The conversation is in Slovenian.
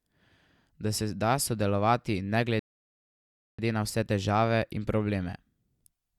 Da se da sodelovati ne glede na vse težave in probleme.